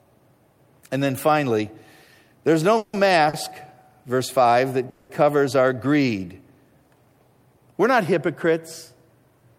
And then finally, there's no mask, verse 5, that covers our greed. We're not hypocrites.